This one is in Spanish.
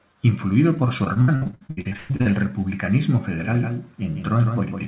Influido por su hermano, dirigente del republicanismo federal, entró en política.